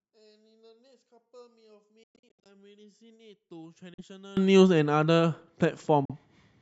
and in the next couple me of minutes I'm releasing it to traditional news and other platform